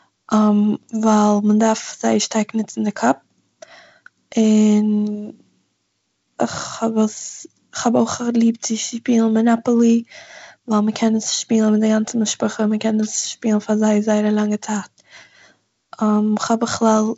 ווייל מ'דארף זייער שטארק ניצן די קאפ, און כ'האב עס- כ'האב אויך ליב צו שפילן מאנאפאלי ווייל מען קען עס שפילן מיט די גאנצע משפחה, מ'קען עס שפילן פאר זייער זייער א לאנגע צייט. איך האב בכלל